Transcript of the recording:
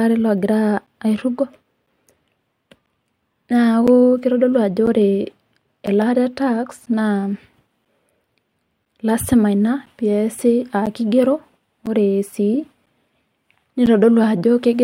aare oogira aairrugo, naaku kitodolu ajo ore elaata e tax naa lasima ina peesi aa kigero, ore sii neitodolu ajo kegira